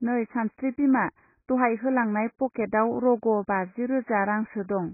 नै सानस्त्रि बिमा दहाय होलांनाय पॅकेट आव रग' बाजि रोजा रांसो दं.